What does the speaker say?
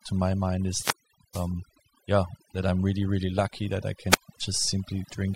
to my mind yeah, that I'm really, really lucky that I can just simply drink